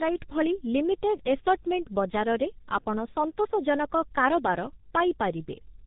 Right' ଭଳି limited assortment ବଜାରରେ ଆପଣ ସନ୍ତୋଷଜନକ କାରବାର ପାଇପାରିବେ ।